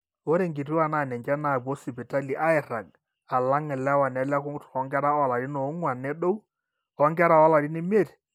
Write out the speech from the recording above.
ore inkituaak naa ninche naapuo sipitali aiirag alang ilewa neleku toonkera oolarin oong'wan nedou, onkera oolarin imiet